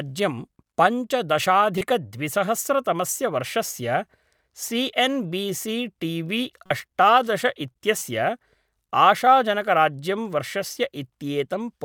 पञ्चदशाधिकद्विसहस्रतमस्य वर्षस्य C N B C T V अष्टादश इत्यस्य आशाजनकराज्यं वर्षस्य इत्येतं